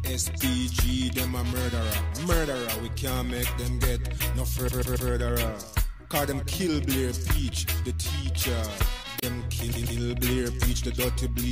SPG them a murderer, murderer. We can't make them get no further. Call them kill Blair Peach, the teacher. Them kill Blair Peach, the dirty